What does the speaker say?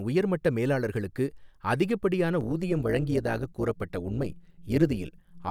உயர்மட்ட மேலாளர்களுக்கு அதிகப்படியான ஊதியம் வழங்கியதாக கூறப்பட்ட உண்மை, இறுதியில்